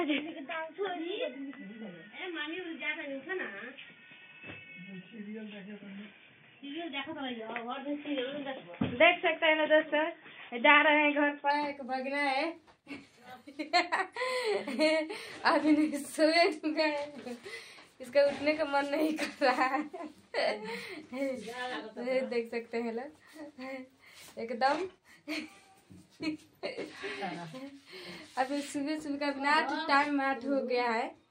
जी ए मामी उठ जा भाई उठो ना सीरियल देखे सीरियल देखो तो भाई और भी सीरियल देखो देख सकते हैं ना दोस्तों जा रहे हैं घर पर एक भगना है अभी नहीं सोए चुका है इसका उठने का मन नहीं कर रहा है देख सकते हैं लोग एकदम अभी सुबह सुबह का ना तो टाइम आठ हो गया है